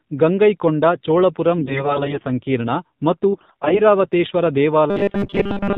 ಗಂಗೈಕೊಂಡ ಚೋಳಪುರಂ ದೇವಾಲಯ ಸಂಕೀರ್ಣ ಮತ್ತು ಐರಾವತೇಶ್ವರ ದೇವಾಲಯ ಸಂಕೀರ್ಣಗಳನ್ನು